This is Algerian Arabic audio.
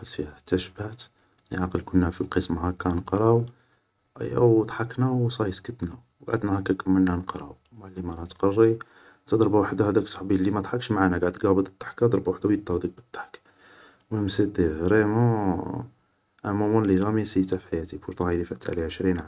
فيها حتى شبعت, ني عاقل كنا في القسم هاكا نقراو, اييا و ضحكنا و صايي سكتنا, و قعدنا هاكا كملنا نقراو, المعلمة راها تقري, حتى ضربة وحدة هداك صحبني اللي ما ضحكش معانا قعد قابض الضحكة و ضربة وحدة يطردق بالضحك, مهم سيتي فريمون ان مومون لي جامي نسيته في حياتي, بورتون هايادي فاتت عليه عشرين عام